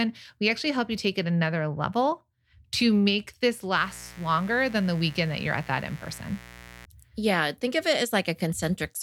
We actually help you take it another level to make this last longer than the weekend that you're at that in person. Yeah, think of it as like a concentric